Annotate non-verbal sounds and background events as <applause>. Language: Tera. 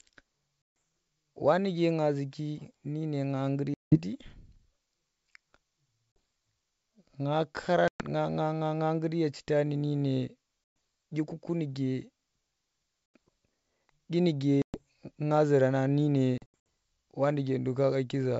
wa nuke nga zuki nune nga nggut chiti nga nggut ye <hesitation> chita nu dyi ne dyi kuku nuke dyi nuke nga zurna nu, dyine wa nuke nduk ka khaki za